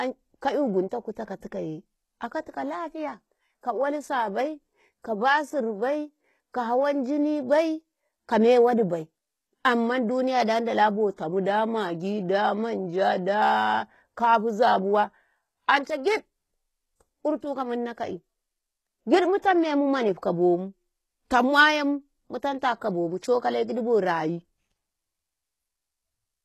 ka'yu gunto kuto katikaye akatikau lafiya, ka olsa bai, ka basir bai, ka hawan jinibai, ka mewadibai, amman duniya Nda Ndala ba tami da magi da manja da kafi zabuwa anca gid ƙurtuka mun naka'i gid mutan memu manif kabomu tamma'yam mutantakau ka bomu cokale giddi bo rayi.